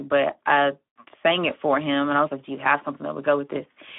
but I sang it for him, and I was like, "Do you have something that would go with this?"